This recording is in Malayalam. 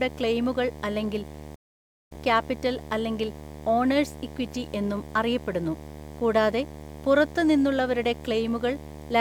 ക്ലെയിമുകൾ അല്ലെങ്കിൽ ക്യാപിറ്റൽ അല്ലെങ്കിൽ ഓണേഴ്സ് ഇക്വിറ്റി എന്നും അറിയപ്പെടുന്നു, കൂടാതെ പുറത്തുനിന്നുള്ളവരുടെ ക്ലെയിമുകൾ